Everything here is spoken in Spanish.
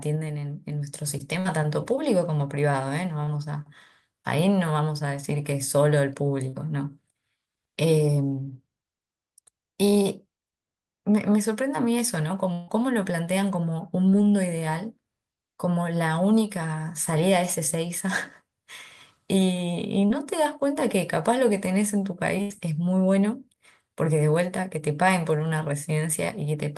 atienden en, en nuestro sistema, tanto público como privado, ¿eh? No vamos a, ahí no vamos a decir que es solo el público, ¿no? Eh, y me, me sorprende a mí eso, ¿no? Como, cómo lo plantean como un mundo ideal, como la única salida es esa Y, y no te das cuenta que capaz lo que tenés en tu país es muy bueno, porque de vuelta que te paguen por una residencia y que te